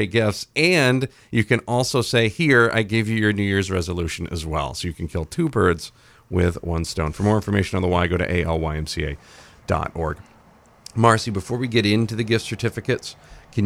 gifts. And you can also say, Here, I gave you your New Year's resolution as well. So you can kill two birds with one stone. For more information on the Y, go to alymca.org. Marcy, before we get into the gift certificates, can